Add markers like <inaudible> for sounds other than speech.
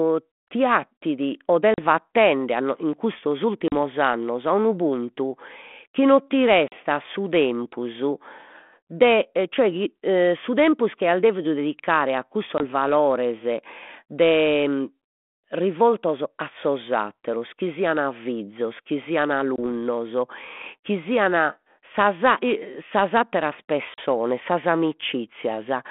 <hesitation> ti 'attit o t'est battende a no <hesitation> custos ultimos annos a unu puntu chi non ti restat su tempus de cioè chi e su tempus <hesitation> chi aias devidu dedicare a cussos valores de <hesitation> rivoltos a sos atteros, chi sian fizos, chi sian alunnos, chi sian sas <hesitation> sas atteras pessonas, sas amicizias,